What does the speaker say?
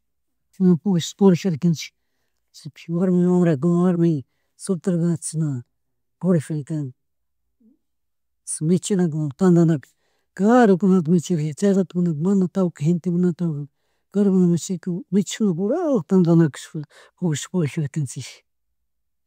Chashna purijarkanchik chipi warmi wambrakuna, warmi soltera kan, michinaku purijarka tandanakush karu kuna michiriji chay ratokuna man tawka gente, mana tanto gentekunaka mana tawka michijuna vulaju tandanachushpa purish purijarkanchija.